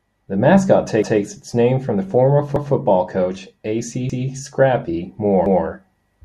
The mascot takes its name from former football coach A. C. "Scrappy" Moore.